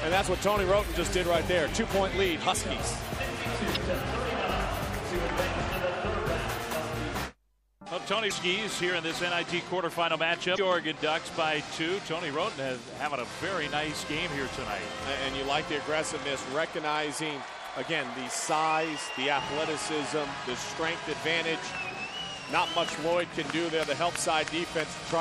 and that's what Tony Wroten just did right there. Two-point lead, Huskies. Tony Huskies here in this NIT quarterfinal matchup Oregon Ducks by two. Tony Wroten has having a very nice game here tonight. And you like the aggressiveness, recognizing, again, the size, the athleticism, the strength advantage. Not much Loyd can do there. The help side defense